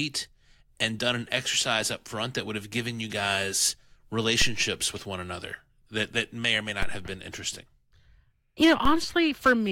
sheet and done an exercise up front that would have given you guys relationships with one another that, that may or may not have been interesting. You know, honestly, for